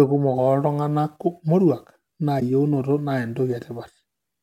kumok oltungana moruak ,na yieunoto na entoki etipat.